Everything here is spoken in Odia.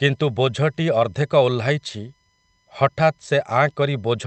କିନ୍ତୁ ବୋଝଟି ଅର୍ଦ୍ଧେକ ଓହ୍ଲାଇଚି ହଠାତ୍ ସେ ଆଁ କରି